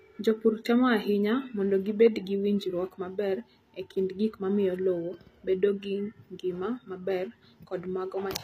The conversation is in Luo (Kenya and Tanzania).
Jopur temo ahinya mondo gibed gi winjruok maber e kind gik mamiyo lowo bedo gi ngima maber kod mago ma